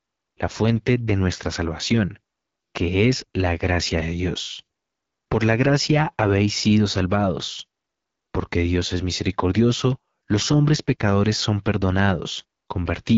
la fuente de nuestra salvación, que es la gracia de Dios. Por la gracia habéis sido salvados. Porque Dios es misericordioso, los hombres pecadores son perdonados, convertidos,